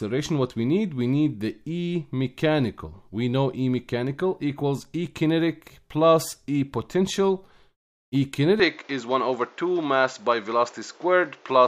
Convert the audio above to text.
acceleration. What we need? We need the E mechanical. We know E mechanical equals E kinetic plus E potential. E kinetic is 1 over 2 mass by velocity squared plus